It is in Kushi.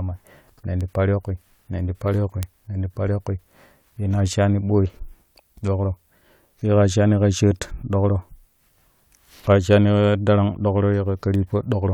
damai nen ti paryo kwi nen ti paryo kwi nenti paryo kwi weena shaani ɓooi dakro we na shaani ka sheet dokro kar shaani ka darang dokro ye ka karyippo dokro